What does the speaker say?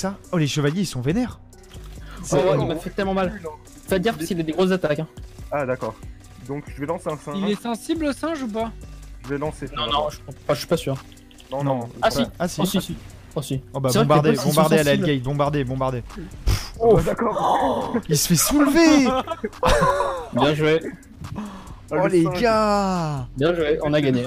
ça Oh, les chevaliers, ils sont vénères. Oh, ouais, il m'a fait tellement mal. Ça veut dire qu'il a des grosses attaques. Hein. Ah d'accord. Donc je vais lancer un singe. Il est sensible au singe ou pas Je vais lancer. Non, non, je, je suis pas sûr. Non, non. Ah, si. ah si. Oh si, si. Oh si. Oh bah bombardez, bombardez à la Hellgate, bombarder, bombarder. Oh, d'accord. Oh, il se fait soulever Bien joué. Oh, les oh, gars Bien joué, on a gagné.